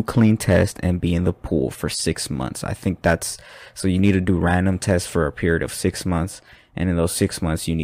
clean tests and be in the pool for six months. I think that's so. You need to do random tests for a period of six months, and in those six months, you